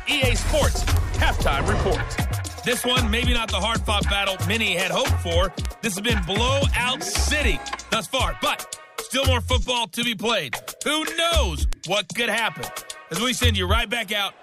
EA Sports Halftime Report. This one, maybe not the hard fought battle many had hoped for. This has been blowout city thus far, but still more football to be played. Who knows what could happen? as we send you right back out